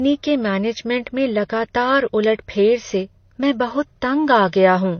के मैनेजमेंट में लगातार उलट फेर से मैं बहुत तंग आ गाया हूँ।